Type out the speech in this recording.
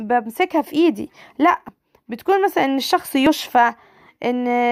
بمسكها في إيدي لأ بتكون مثلا إن الشخص يشفى إن,